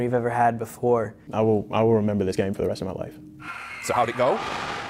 we've ever had before. I will, I will remember this game for the rest of my life. So, how'd it go?